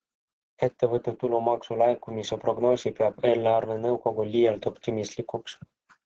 Ettevõtte tulumaksu laekumise prognoosi peab eelarvenõukogu liialt optimistlikuks.